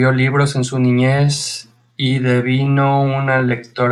libros en su niñez y devino en una lectora